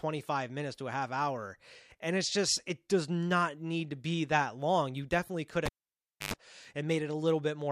25 minutes to a half hour. And it's just, it does not need to be that long. You definitely could and made it a little bit more